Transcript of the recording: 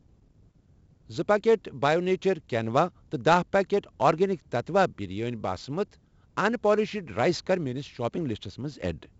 زٕ packet by nature quinoa تہٕ دہہ packet organic Tattva biryani basmati unpolished rice کَر میٲنِس شاپنگ لسٹَس منٛز ایڈ۔